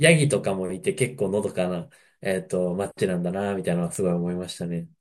ヤギとかもいて結構のどかな、えっと、街なんだな、みたいなのはすごい思いましたね。